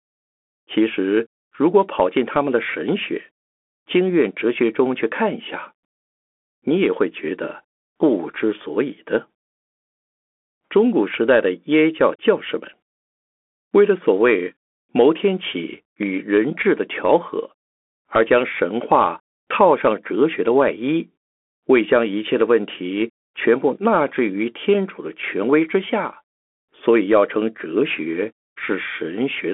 其实如果跑进他们的神学、经院哲学中去看一下，你也会觉得不知所以的。中古时代的耶教教士们。为了所谓谋天启与人治的调和，而将神话套上哲学的外衣，为将一切的问题全部纳置于天主的权威之下，所以要称哲学是神学